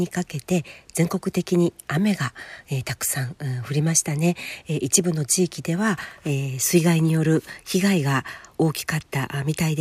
にかけて全国的に雨が、えー、たくさん、うん、降りましたね、えー、一部の地域では、えー、水害による被害が大きかったみたいで